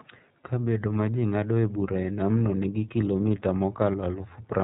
Kabedo ma ji ng’adoe bura e namno nigi kilomita mokalo aluf